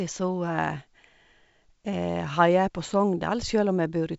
så heier jeg på Sogndal, sjøl om jeg bor i